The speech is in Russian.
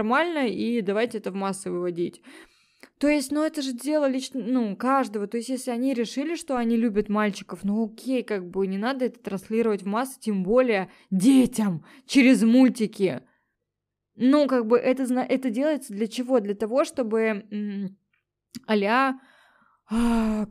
нормально, и давайте это в массы выводить. То есть, ну это же дело лично, ну, каждого. То есть, если они решили, что они любят мальчиков, ну окей, как бы не надо это транслировать в массы, тем более детям через мультики. Ну, как бы это, это делается для чего? Для того, чтобы а